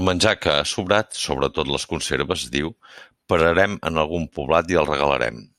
menjar que ha sobrat, sobretot les conserves, diu, pararem en algun poblat i el regalarem.